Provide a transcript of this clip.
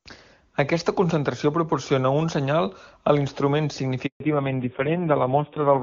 Aquesta concentració proporciona un senyal a l’instrument significativament diferent de la mostra del